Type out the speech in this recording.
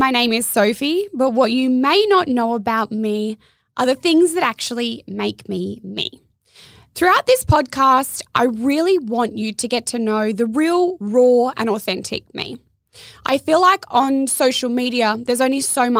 my name is Sophie, but what you may not know about me are the things that actually make me me. Throughout this podcast, I really want you to get to know the real, raw, and authentic me. I feel like on social media, there's only so